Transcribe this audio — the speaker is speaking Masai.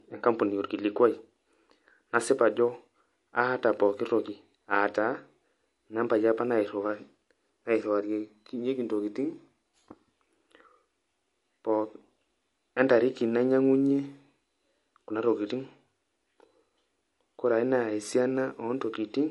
enkapuni orkilikwai nasip ajo aata pooki toki aa taa nambai apa nairiwakinyieki ntookitin poo , we entariki nainyiangunyie kuna tokitin , ore ae naa esiana ontokitin